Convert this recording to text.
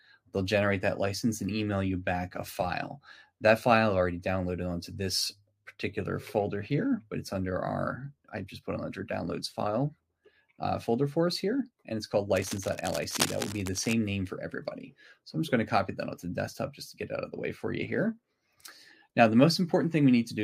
They'll generate that license and email you back a file. That file already downloaded onto this particular folder here, but it's under our, I just put it under downloads file uh, folder for us here, and it's called license.lic. That would be the same name for everybody. So I'm just going to copy that onto the desktop just to get out of the way for you here. Now, the most important thing we need to do